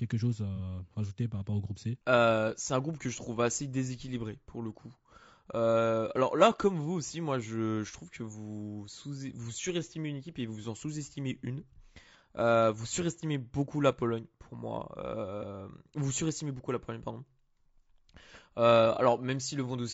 quelque chose à rajouter par rapport au groupe C C'est un groupe que je trouve assez déséquilibré pour le coup. Euh, alors là, comme vous aussi, moi je, trouve que vous, surestimez une équipe et vous en sous-estimez une. Euh, vous surestimez beaucoup la Pologne pour moi. Euh, vous surestimez beaucoup la Pologne, pardon. alors même si le Lewandowski